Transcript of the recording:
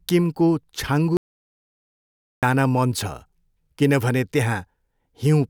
सिक्किमको छाङ्गू जान मन छ, किनभने त्यहाँ हिउँ